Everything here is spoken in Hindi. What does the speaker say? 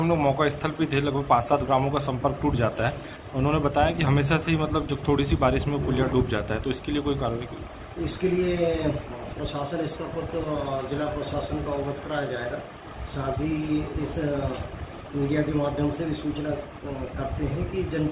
हम लोग मौका स्थल भी थे लगभग पाँच सात ग्रामों का संपर्क टूट जाता है उन्होंने बताया कि हमेशा से ही मतलब जब थोड़ी सी बारिश में पुलिया डूब जाता है तो इसके लिए कोई कार्रवाई की इसके लिए प्रशासन स्तर पर तो जिला प्रशासन को अवगत कराया जाएगा साथ ही इस मीडिया के माध्यम से भी सूचना करते हैं कि